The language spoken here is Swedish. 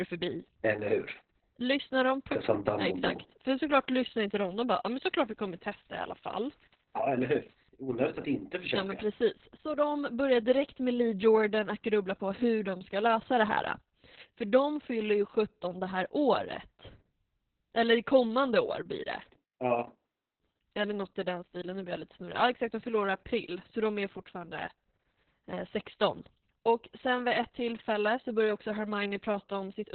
förbi. Eller hur? Lyssnar de på... Nej, exakt. För såklart lyssnar inte de. De bara, ja men såklart vi kommer testa i alla fall. Ja, eller hur? onödigt att inte försöka. Ja men precis. Så de börjar direkt med Lee Jordan att grubbla på hur de ska lösa det här. För de fyller ju 17 det här året. Eller kommande år blir det. Ja. Eller något i den stilen, nu blir jag lite snurrig. Ja exakt, de förlorar april, så de är fortfarande eh, 16. Och sen vid ett tillfälle så börjar också Hermione prata om sitt